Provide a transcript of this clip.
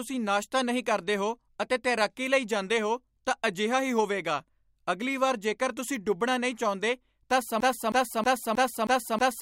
ਤੁਸੀਂ ਨਾਸ਼ਤਾ ਨਹੀਂ ਕਰਦੇ ਹੋ ਅਤੇ ਤੈਰਾਕੀ ਲਈ ਜਾਂਦੇ ਹੋ ਤਾਂ ਅਜਿਹਾ ਹੀ ਹੋਵੇਗਾ ਅਗਲੀ ਵਾਰ ਜੇਕਰ ਤੁਸੀਂ ਡੁੱਬਣਾ ਨਹੀਂ ਚਾਹੁੰਦੇ ਤਾਂ